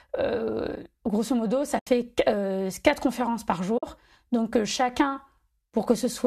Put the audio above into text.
grosso modo, ça fait quatre conférences par jour. Donc chacun, pour que ce